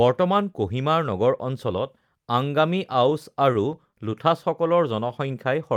বৰ্তমান ক'হিমাৰ নগৰ অঞ্চলত আংগামি, আওচ আৰু লোথাচসকলৰ জনসংখ্যাই